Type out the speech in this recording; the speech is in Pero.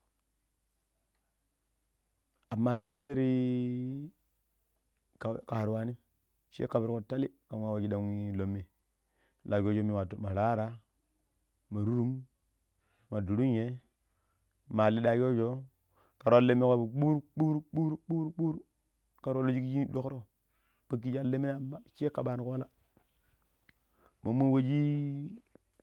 Amma ti kauye kari waanim sai ka perko tali kan waa wa shidan loo me loa sho shon me wato ma rara ma turum ma durinye ma alade ya sho sho, kar wa alade ko- oko kpuru kpuru kpuruk kpuruk kpuruk kar wa loo shikkni dokro, pan kiji alade minai sai ka banogo wala mommo wai shi